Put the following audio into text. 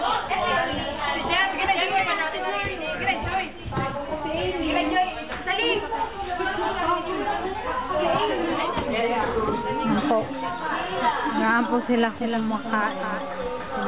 po. Gaan po sila kung kumakain. Sa diba, baling.